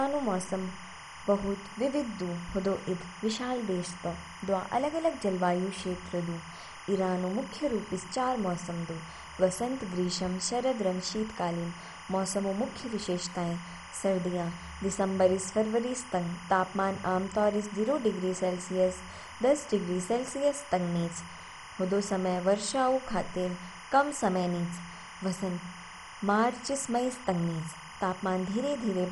ऊ मौसम बहुत विविध दु, हुदो ईद विशाल देश तौ, दवा अलग अलग जलवायु क्षेत्र दु। ईरान ऊ मुख्य रुपिस चार मौसम दु, वसंत, ग्रीष्म, शरद रंग, शीतकालीन। मौसम ऊ मुख्य विशेषताएं, सरदिया, दिसंबर स फरवरी तंग, तापमान आमतौरिस जीरो डिग्री सेलसियस दस डिग्री सेलसियस तंग निच, हदौ समय वर्षा ऊ खातिर कम समय निच। वसंत, मारचिस मई तंग निच, तापमान धीरे धीरे